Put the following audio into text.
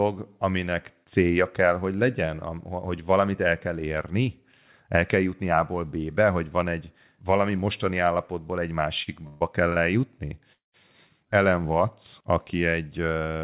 dolog, aminek célja kell, hogy legyen, hogy valamit el kell érni, el kell jutni A-ból B-be, hogy van egy valami mostani állapotból egy másikba kell eljutni? Ellen Watts, aki egy